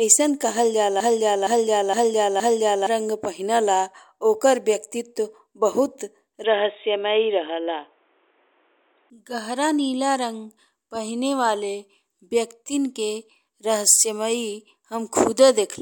अइसन कहल जाला रंग पहिनेला ओकर व्यक्तित्व बहुत रहस्यमय रहल। गहिरा नीला रंग पहिने वाला व्यक्तिन के रहस्यमय हम खुदे देखले